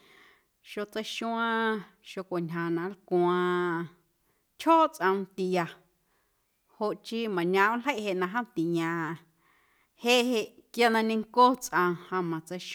xotseixuaⁿ, xocwintyjaaⁿ na nlcwaaⁿꞌaⁿ, chjooꞌ tsꞌoom tiya joꞌ chii mañoomꞌ ljeiꞌ jeꞌ na jom tiyaaⁿꞌaⁿ jeꞌ jeꞌ quia na ñenco tsꞌoom jom